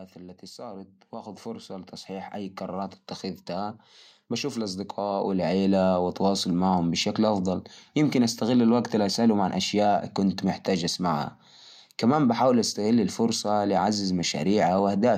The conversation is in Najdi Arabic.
في أشياء كثيرة بسويها. أول شيء بروح أعطي نفسي تنبيه عشان ما أنسي أشياء اللي نسيتها، وأحاول أضبط أموري اللي تأخرت فيها، وبرضو أكيد أستفيد من أي فرص